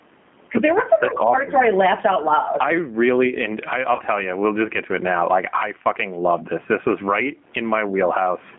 Because there were some like, awesome. parts where I laughed out loud. I really and I, will tell you, we'll just get to it now. Like I fucking love this. This was right in my wheelhouse.